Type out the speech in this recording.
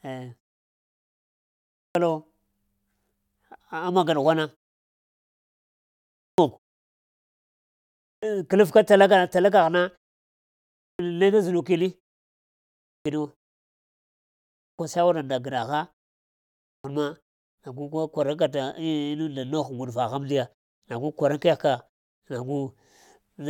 eh, kal-kala wo amma ga ɗughwana. mogo ŋ kəlef ka tala kagh na, nene da zuɗuki ni, wo kun shawara nda gragha, ma na gu ka kwaraŋ in unda nogh nguɗufagh amndiya na gu kwaraŋ kəgh ka na gu